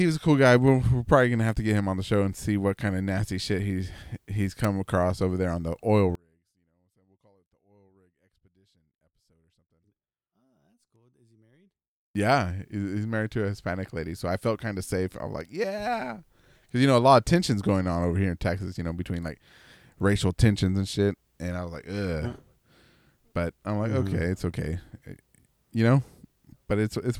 was a cool guy. We're, we're probably gonna have to get him on the show and see what kind of nasty shit he's he's come across over there on the oil rigs. You know, so we'll call it the oil rig expedition episode or something. Ah, that's cool. Is he married? Yeah, he's married to a Hispanic lady. So I felt kind of safe. I'm like, yeah, because you know a lot of tensions going on over here in Texas. You know, between like racial tensions and shit. And I was like, ugh. But I'm like, mm-hmm. okay, it's okay. You know, but it's it's